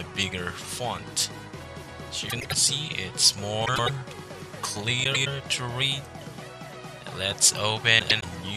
a bigger font so you can see it's more clear to read let's open a new